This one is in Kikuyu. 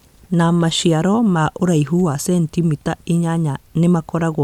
Na maciaro ma ũraihu wa sentimita inyanya nĩ makoragwo